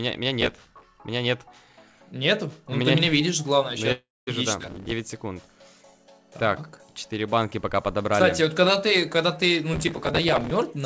меня, меня нет. Меня нет. Нет? Ну, меня... Ты меня видишь, главное. Ну, сейчас вижу, да. 9 секунд. Так, четыре банки пока подобрали. Кстати, вот когда ты, когда ты, ну, типа, когда я мертв,